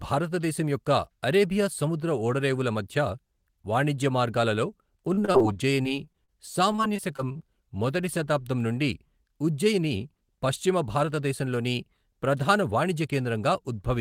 భారతదేశం యొక్క అరేబియా సముద్ర ఓడరేవుల మధ్య వాణిజ్య మార్గాలలో ఉన్న ఉజ్జయిని, సామాన్య శకం మొదటి శతాబ్ధం నుండి ఉజ్జయిని పశ్చిమ భారతదేశంలోని ప్రధాన వాణిజ్య కేంద్రంగా